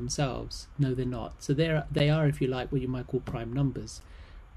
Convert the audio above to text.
themselves? No, they're not. So they're, they are, if you like, what you might call prime numbers.